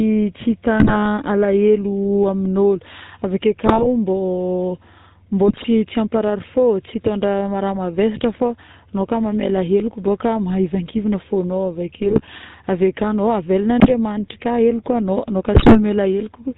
tsy itagna alahelo amin'olo aveke kao mbô tsy ampirary fô, tsy tondra raha mavesatra fô bôka mamela heloka bôka maivan-kivagna fôgna avekeo, aveka-nao avel'Andriamagnitra ka helok'agnao, agnao ka tsy mamela heloka,